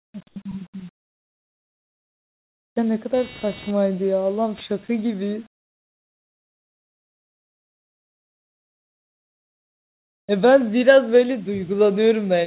saçma. Cidden ne kadar saçmaydı ya. Allah'ım şaka gibi. E ben biraz böyle duygulanıyorum da